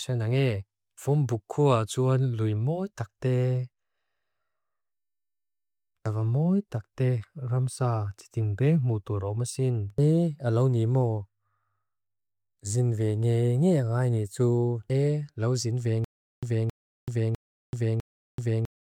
Vom bukua tsuan luimoi takte. Tava moi takte. Ramsa titimbe mudoro masin. E alo nimo. Zinve nge nge anga eni tsu. E alo zinve